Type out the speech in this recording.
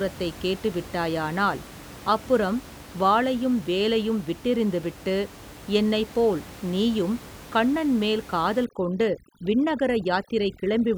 பாசுரத்தைக் கேட்டு விட்டாயானால் அப்புறம் வாளையும் வேலையும் விட்டெறிந்து விட்டு என்னைப் போல் நீயும் கண்ணன் மேல் காதல் கொண்டு விண்ணகர யாத்திரை கிளம்பி